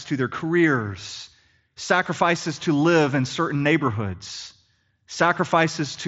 to their careers, sacrifices to live in certain neighborhoods, sacrifices